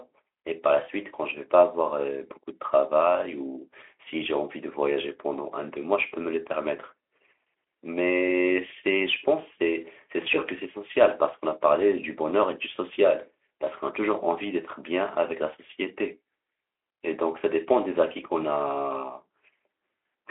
Et par la suite, quand je vais pas avoir euh, beaucoup de travail ou si j'ai envie de voyager pendant un, deux mois, je peux me le permettre. Mais c'est, je pense, c'est, c'est sûr que c'est social parce qu'on a parlé du bonheur et du social, parce qu'on a toujours envie d'être bien avec la société. Et donc, ça dépend des acquis qu'on a,